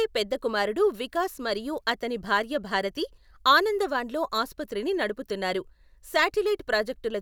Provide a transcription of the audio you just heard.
పెద్ద కుమారుడు వికాస్ మరియు అతని భార్య భారతి ఆనందవాన్లో ఆసుపత్రిని నడుపుతున్నారు, శాటిలైట్ ప్రాజెక్టులతో